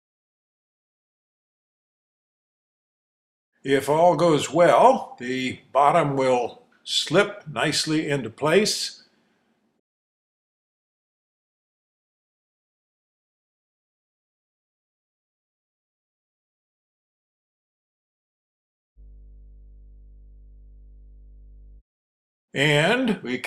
If all goes well, the bottom will slip nicely into place. And we